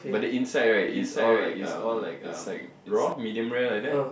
but the inside right is all like um it's like raw medium rare like that